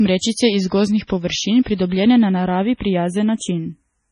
smrečice iz gozdnih površin, pridobljene na naravi prijazen način.